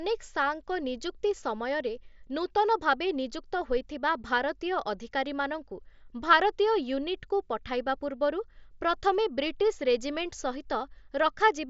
ମାନେକ୍‌ଶାଙ୍କ ନିଯୁକ୍ତି ସମୟରେ, ନୂତନ ଭାବେ ନିଯୁକ୍ତ ହୋଇଥିବା ଭାରତୀୟ ଅଧିକାରୀମାନଙ୍କୁ, ଭାରତୀୟ ୟୁନିଟ୍‌କୁ ପଠାଇବା ପୂର୍ବରୁ ପ୍ରଥମେ ବ୍ରିଟିଶ୍‌ ରେଜିମେଣ୍ଟ ସହିତ ରଖାଯିବାର